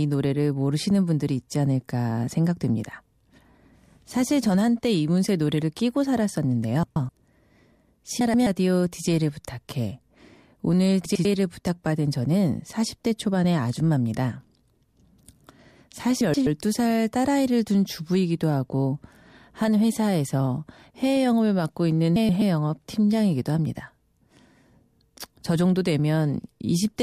노래를 모르시는 분들이 있지 않을까 생각됩니다. 사실 전 한때 이문세 노래를 끼고 살았었는데요. 심야 라디오 DJ를 부탁해. 오늘 DJ를 부탁받은 저는 40대 초반의 아줌마입니다. 사실 12살 딸아이를 둔 주부이기도 하고 한 회사에서 해외 영업을 맡고 있는 해외 영업 팀장이기도 합니다. 저 정도 되면 20대